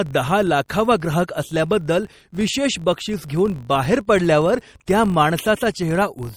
दहा लाखावा ग्राहक असल्याबद्दल विशेष बक्षीस घेऊन बाहेर पडल्यावर त्या माणसाचा चेहरा